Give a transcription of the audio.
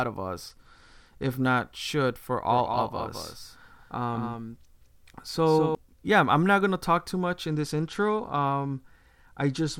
of us, if not should for all of us. Um, so yeah, I'm not gonna talk too much in this intro. Um, I just